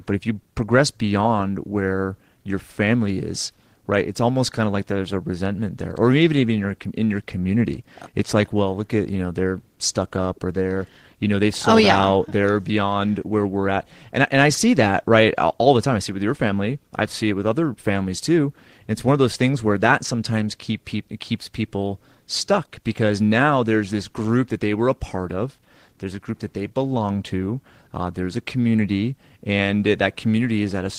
but if you progress beyond where your family is, right? It's almost kind of like there's a resentment there, or even even in your in your community. It's like, well, look at you know they're stuck up, or they're you know they've oh, sold oh, yeah. out, they're beyond where we're at, and and I see that right all the time. I see it with your family, I see it with other families too. It's one of those things where that sometimes keep pe- keeps people stuck because now there's this group that they were a part of. There's a group that they belong to. Uh, there's a community, and that community is at a